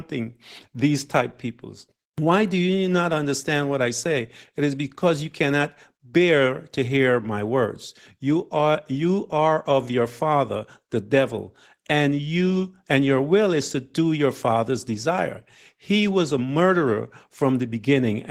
these type peoples. Why do you not understand what I say? It is because you cannot bear to hear my words. You are, you are of your father, the devil, and you and your will is to do your father's desire. He was a murderer from the beginning